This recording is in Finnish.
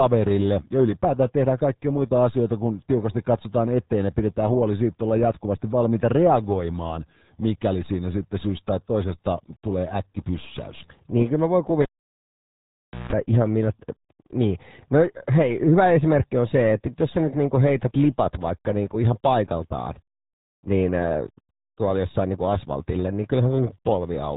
kaverille ja ylipäätään tehdään kaikkia muita asioita, kun tiukasti katsotaan eteen ja pidetään huoli siitä olla jatkuvasti valmiita reagoimaan, mikäli siinä sitten syystä tai toisesta tulee äkkipyssäys. Niin kyllä mä voin kuvitella, että ihan millä niin. No hei, hyvä esimerkki on se, että jos sä nyt niinku heität lipat vaikka niinku ihan paikaltaan, niin äh, tuolla jossain niinku asfaltille, niin kyllähän sun niinku polvi